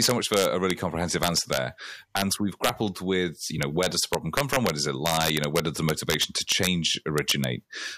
so much for a really comprehensive answer there. And we've grappled with, you know, where does the problem come from? Where does it lie? You know, where does the motivation to change originate?